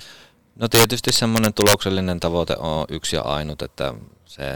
No tietysti semmoinen tuloksellinen tavoite on yksi ja ainut, että se,